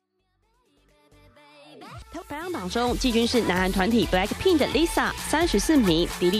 中季军是南韩团体 Blackpink 的 Lisa，三十四名；迪丽